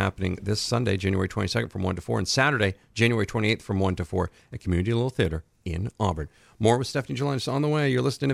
happening this Sunday, January 22nd from 1 to 4, and Saturday, January 28th from 1 to 4 at Community Little Theater in Auburn. More with Stephanie Gelinas on the way. You're listening to